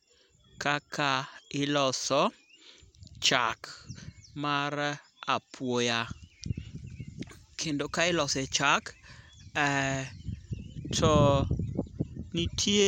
kaka iloso chak mar apuoya. Kendo ka ilose chak to nitie